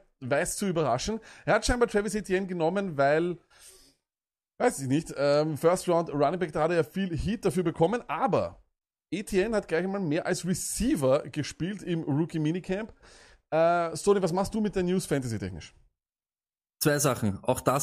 weiß zu überraschen. Er hat scheinbar Travis Etienne genommen, weil Weiß ich nicht. Ähm, First Round Running Back, da hat er ja viel Heat dafür bekommen, aber ETN hat gleich mal mehr als Receiver gespielt im Rookie Minicamp. Äh, Sony, was machst du mit der News Fantasy technisch? Zwei Sachen. Auch das